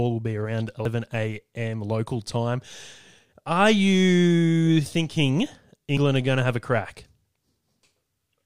ball will be around 11 a.m. local time. Are you thinking England are going to have a crack?